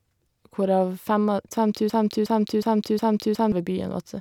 Hvorav fem av fem tusen selve byen Vadsø.